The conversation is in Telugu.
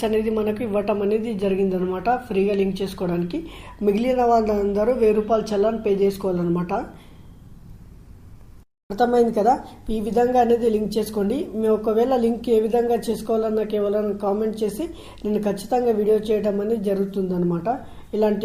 అనేది మనకు ఇవ్వటం అనేది జరిగిందనమాట ఫ్రీగా లింక్ చేసుకోవడానికి మిగిలిన వాళ్ళందరూ వెయ్యి రూపాయలు చల్లని పే చేసుకోవాలన్నమాట అర్థమైంది కదా ఈ విధంగా అనేది లింక్ చేసుకోండి మీ ఒకవేళ లింక్ ఏ విధంగా చేసుకోవాలన్న నాకు కామెంట్ చేసి నేను ఖచ్చితంగా వీడియో చేయడం అనేది జరుగుతుందనమాట ఇలాంటి